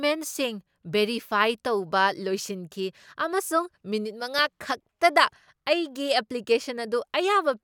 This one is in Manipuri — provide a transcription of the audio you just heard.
ꯗꯣꯀ꯭ꯌꯨꯃꯦꯟꯠꯁꯤꯡ ꯚꯦꯔꯤꯐꯥꯏ ꯇꯧꯕ ꯂꯣꯏꯁꯤꯟꯈꯤ ꯑꯃꯁꯨꯡ ꯃꯤꯅꯤꯠ ꯃꯉꯥ ꯈꯛꯇꯗ ꯑꯩꯒꯤ ꯑꯦꯄ꯭ꯂꯤꯀꯦꯁꯟ ꯑꯗꯨ ꯑꯌꯥꯕ